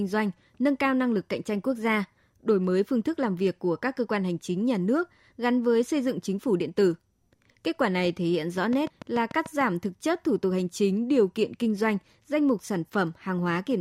doanh, nâng cao năng lực cạnh tranh quốc gia, đổi mới phương thức làm việc của các cơ quan hành chính nhà nước gắn với xây dựng chính phủ điện tử. Kết quả này thể hiện rõ nét là cắt giảm thực chất thủ tục hành chính, điều kiện kinh doanh, danh mục sản phẩm, hàng hóa kiểm